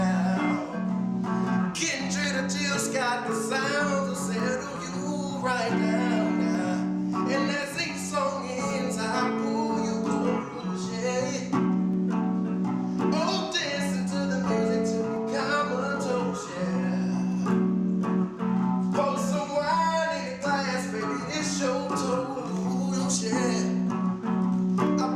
gato sai.